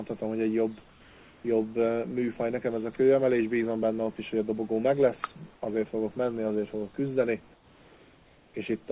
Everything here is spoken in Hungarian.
mondhatom, hogy egy jobb, jobb műfaj nekem ez a kőemelés, bízom benne ott is, hogy a dobogó meg lesz, azért fogok menni, azért fogok küzdeni, és itt